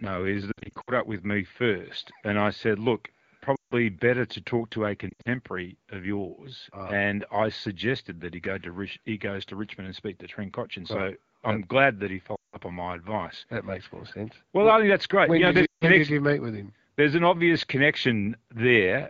know is that he caught up with me first, and I said, look, probably better to talk to a contemporary of yours. Ah. And I suggested that he go to Rich, he goes to Richmond and speak to Trent Cotchin. So right. I'm that, glad that he followed up on my advice. That makes more sense. Well, I think that's great. When, you know, did, there's connection. when did you meet with him? There's an obvious connection there